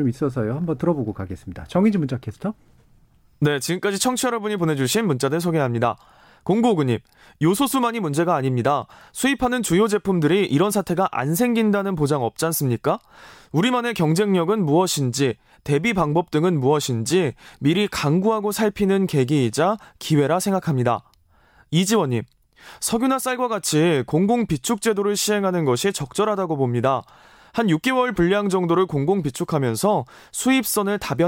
좀 있어서요. 한번 들어보고 가겠습니다. 정의진 문자 캐스터. 네, 지금까지 청취 자 여러분이 보내주신 문자들 소개합니다. 공고구님, 요소수만이 문제가 아닙니다. 수입하는 주요 제품들이 이런 사태가 안 생긴다는 보장 없지 않습니까? 우리만의 경쟁력은 무엇인지, 대비 방법 등은 무엇인지 미리 강구하고 살피는 계기이자 기회라 생각합니다. 이지원님, 석유나 쌀과 같이 공공 비축 제도를 시행하는 것이 적절하다고 봅니다. 한 6개월 분량 정도를 공공 비축하면서 수입선을